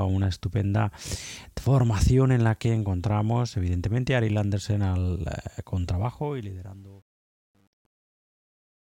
a una estupenda formación en la que encontramos, evidentemente, a Ari Landersen al eh, con contrabajo y liderando estas sesiones.